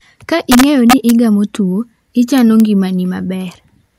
Ka ing'eyo ni igamo tuo, ichano ngimani maber.